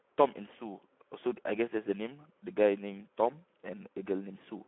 Tom and Sue also I guess that's the name the guy name Tom and a girl name Sue